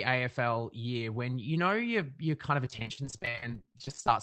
AFL year when you know your your kind of attention span just starts